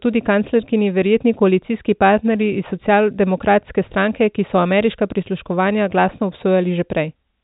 tudi kanclerkini verjetni koalicijski partnerji iz socialdemokratske stranke, ki so ameriška prisluškovanja glasno obsojali že prej.